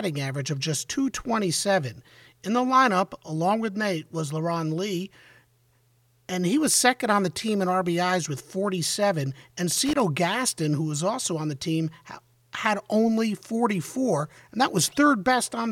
average of just 227. In the lineup, along with Nate, was Leron Lee, and he was second on the team in RBIs with 47. And Cito Gaston, who was also on the team, had only 44, and that was third best on